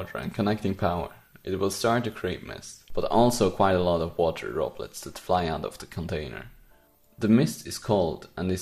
water and connecting power, it will start to create mist, but also quite a lot of water droplets that fly out of the container. The mist is cold and is